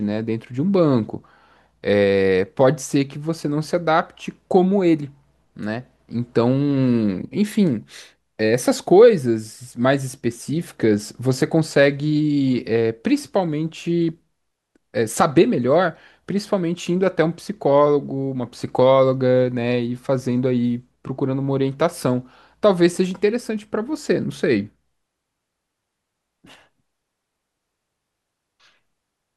né? Dentro de um banco. É, pode ser que você não se adapte como ele, né? Então, enfim, é, essas coisas mais específicas você consegue, é, principalmente é, saber melhor, principalmente indo até um psicólogo, uma psicóloga, né, e fazendo aí, procurando uma orientação. Talvez seja interessante para você, não sei.